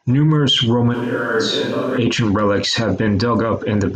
Numerous Roman urns and other ancient relics have been dug up in the